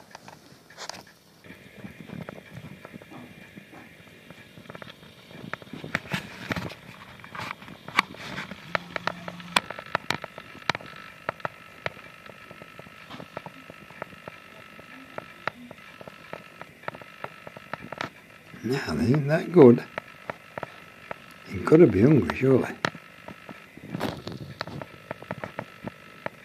No, they ain't that good. You've got to be hungry, surely.